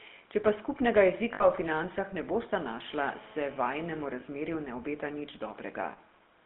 Če pa skupnega jezika o financah ne bosta našla, se vajinemu razmerju ne obeta nič dobrega.